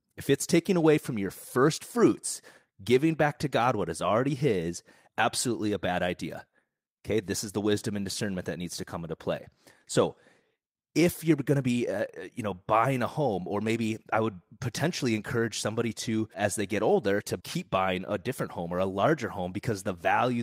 If it's taken away from your first fruits, giving back to God what is already His, absolutely a bad idea. Okay, this is the wisdom and discernment that needs to come into play. So, if you're going to be uh, uh, you know buying a home or maybe i would potentially encourage somebody to as they get older to keep buying a different home or a larger home because the value